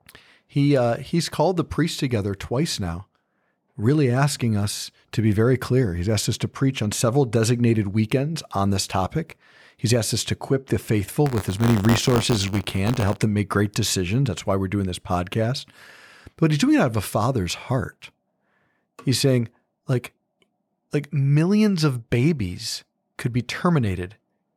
he uh, he's called the priests together twice now, really asking us to be very clear. He's asked us to preach on several designated weekends on this topic. He's asked us to equip the faithful with as many resources as we can to help them make great decisions. That's why we're doing this podcast. But he's doing it out of a father's heart. He's saying, like, like millions of babies could be terminated